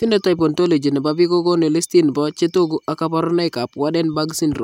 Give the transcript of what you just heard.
Phenotype ontology nebo biik kokoonu listini bo chetogu ak kaborunoik ab Waardenburg syndrome